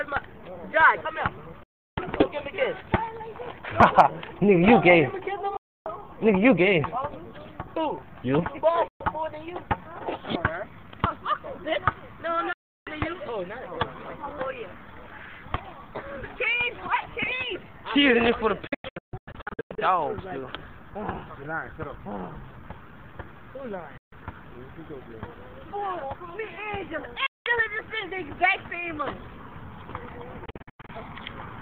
my John, come here. Go give me a kiss. Nigga, you gay. Nigga, you gay. Who? You? Ball fuck more than you. No, I'm not to you. Oh, not. Oh yeah. Kids, what? She in it for the picture. Like dogs do. You're lying, shut up. Who lying? Oh, me Angela. Angela just said the exact same one.